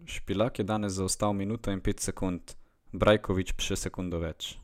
Špilak je danes zaostal minuto in pet sekund, Brajkovič še sekundo več.